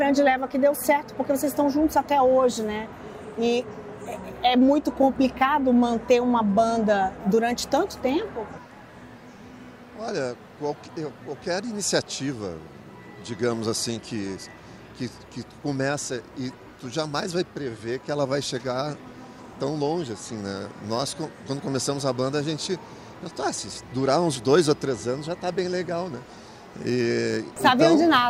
grande leva que deu certo, porque vocês estão juntos até hoje, né? E é, é muito complicado manter uma banda durante tanto tempo? Olha, qualquer iniciativa, digamos assim, que que, que começa e tu jamais vai prever que ela vai chegar tão longe assim, né? Nós, quando começamos a banda, a gente pensou, ah, se durar uns dois ou três anos já tá bem legal, né? E, Sabiam então, de nada,